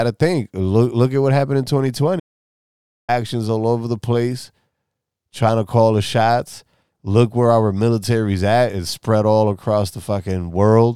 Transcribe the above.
to think look, look at what happened in 2020. factions all over the place trying to call the shots. Look where our military's at. It's spread all across the fucking world